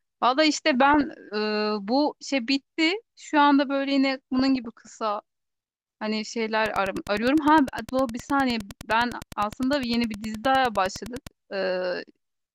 Valla işte ben e, bu şey bitti. Şu anda böyle yine bunun gibi kısa hani şeyler arım, arıyorum. Ha do, bir saniye ben aslında yeni bir dizi daha başladık. E,